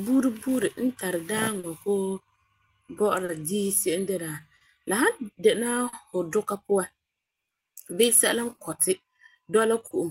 buuri buuri n tari daaŋɔ koo bɔ'ɔra diihi de la la han de la hu duka puan bii sɛla n kɔti dɔla ko'om